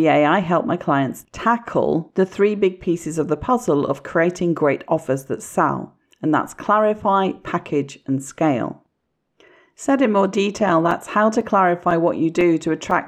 I help my clients tackle the three big pieces of the puzzle of creating great offers that sell, and that's clarify, package, and scale. Said in more detail, that's how to clarify what you do to attract